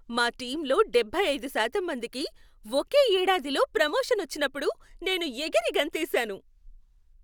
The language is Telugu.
మా టీంలో డెబ్బై అయిదు శాతం మందికి ఒకే ఏడాదిలో ప్రొమోషన్ వచ్చినప్పుడు నేను ఎగిరి గంతేసాను.